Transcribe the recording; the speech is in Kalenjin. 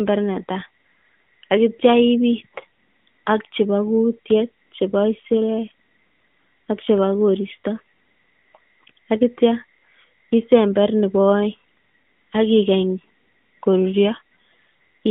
netai, akitcha ibiit ak chebo kutyet, chebo kisirek, ak chebo koristo akitcha isember nebo aeng' akikany koruryo